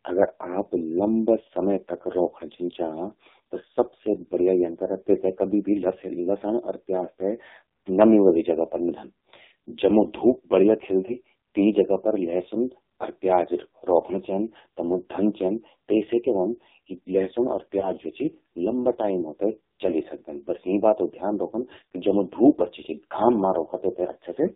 अगर आप लंबा समय तक रौखण छिन चाणा त सबसे बढ़िया यन करा कि तेते कभि भी लसण अर प्याज ते नमी वलि जगा पर नि धन। जमू धूप बढ़िया खिलदि, तीं जगा पर लहसुन अर प्याज रौखण चेंद। तमु धन्न चेंद, ते से क्या व्हंद लहसुन अर प्याज ज्वो चि लंबा टाइम चलि सकदन। बस यीं बातो ध्यान रौखण। जमु धूप अच्छि चि, घाम मां रौखा तेते अच्छा से,